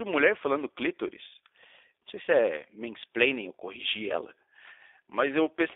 mulher falando clítoris. Não sei se é mansplaining ou corrigir ela. Mas eu